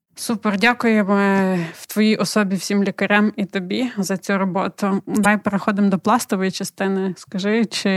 Супер, дякуємо е, в твоїй особі всім лікарям і тобі за цю роботу. Давай переходимо до пластової частини. Скажи, чи